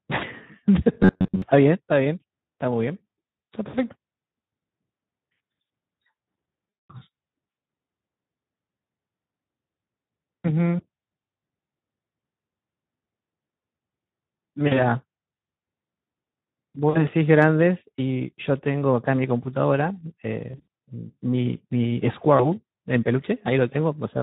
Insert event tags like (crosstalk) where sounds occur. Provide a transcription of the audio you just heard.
(laughs) Está bien, está bien, está muy bien, está perfecto. Ujú. Mira, vos decís grandes y yo tengo acá en mi computadora eh, mi, mi Squirrel en peluche, ahí lo tengo, o sea,